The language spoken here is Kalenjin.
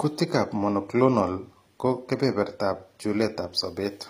Kutikab monoclonal ko kebertab chuletab sobet.